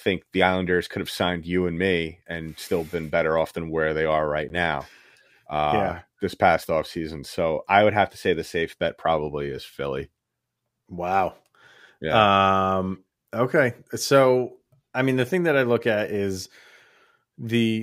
think the Islanders could have signed you and me and still been better off than where they are right now. Uh, yeah. This past off season, so I would have to say the safe bet probably is Philly. Wow. Yeah. Um, okay. So, I mean, the thing that I look at is the